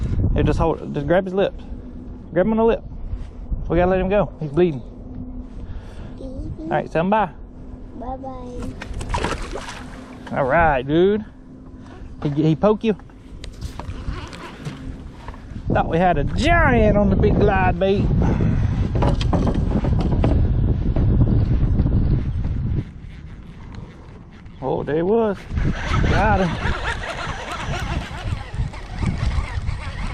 just hold Just grab his lips. Grab him on the lip. We gotta let him go. He's bleeding. All right, send him bye. Bye bye. All right, dude. He, he poke you? Thought we had a giant on the big glide bait. Oh, there he was. Got him.